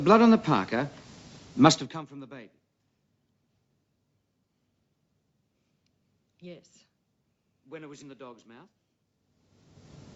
blood on the parka must have come from the baby? Yes. When it was in the dog's mouth?